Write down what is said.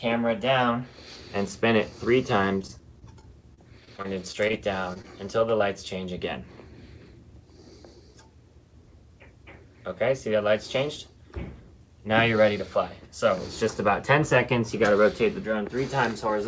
camera down and spin it three times, pointed straight down until the lights change again. Okay, see that lights changed? Now you're ready to fly. So it's just about 10 seconds. You got to rotate the drone three times